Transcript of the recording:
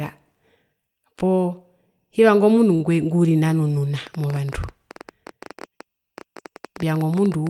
poo hivanga omundu ngurinanununa movandu, mbivanga omundu